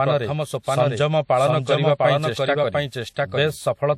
ପ୍ରଥମ ସୋପାନରେ ସଂଯମ ପାଳନ କରିବା ପାଇଁ ଚେଷ୍ଟାକରି